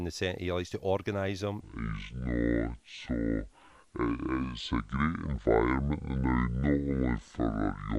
the sense he likes to organise them. He's not so it, it's a great environment now, not only for our young